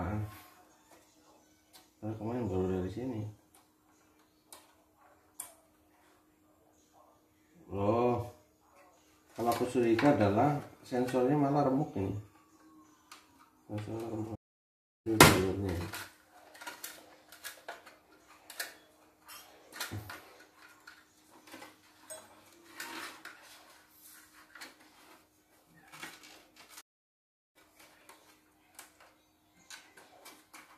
karena kemarin baru dari sini loh kalau aku curiga adalah sensornya malah remuk ini sensornya remuk dulu jalurnya